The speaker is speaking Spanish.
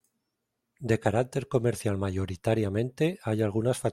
De carácter comercial mayoritariamente, hay algunas